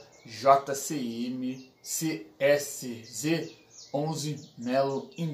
JCM CSZ 11 Melo